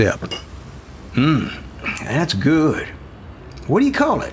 sip. Mmm, that's good. What do you call it?